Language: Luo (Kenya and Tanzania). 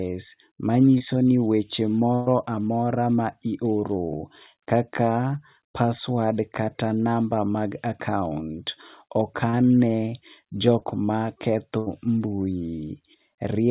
manyiso ni weche moro amora mioro kaka password kata namba mar akaunt okn ne jok maketho mbui,